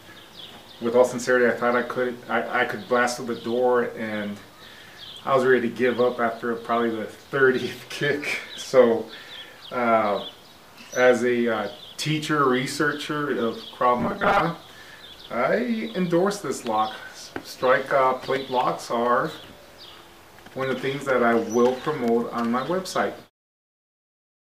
With all sincerity, I thought I could I, I could blast through the door, and I was ready to give up after probably the 30th kick. So, uh, as a uh, teacher researcher of Krav Maga, I endorse this lock. Strike uh, plate locks are one of the things that I will promote on my website.